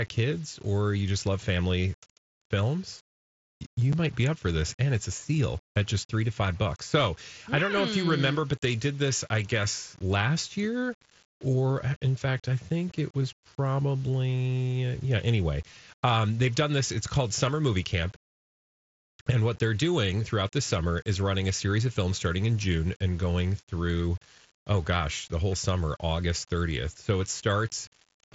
kids or you just love family films, you might be up for this. And it's a steal at just three to five bucks. So mm. I don't know if you hmm. remember, but they did this, I guess, last year. Or, in fact, I think it was probably, yeah, anyway. Um, they've done this. It's called Summer Movie Camp. And what they're doing throughout the summer is running a series of films starting in June and going through, oh gosh, the whole summer, August 30th. So it starts